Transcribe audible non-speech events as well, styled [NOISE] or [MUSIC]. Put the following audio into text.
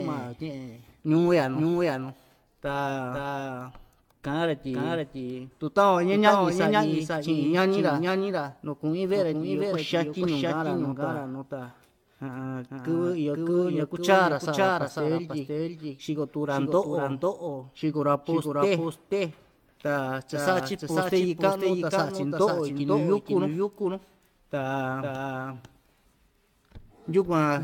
mao tye'en ñuu ya nu ta ka'an‑ra tyi tu takuan ña ña'ñi sa'i chi'in ñañi ta nuku'in ve'e‑ra tyi iyo kua'a xan tyiñu ka'an‑ra nuu ta [HESITATION] kɨvɨ iyo kɨvɨ ñakuchaa‑ra sa'a‑ra pastel tyi xiko tuku‑ra ndo'o xiko‑ra poste ta cha‑sa'a‑chi poste yɨ ka'nu ta sa'a‑chi ndo'o ityi nuyuku nu ta